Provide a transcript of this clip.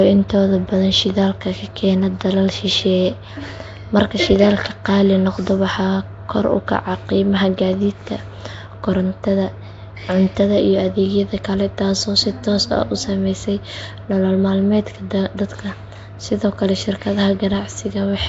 intooda badan shidaalka ka keena dalal shisheeye. Marka shidaalkii qaali noqdo waxaa kor u kacaya qiimaha gaadiidka, korontada, cuntada iyo adeegyada kale taasoo si toos ah u saameysa nolol maalmeedka dadka. Sidoo kale shirkadaha ganacsiga waxay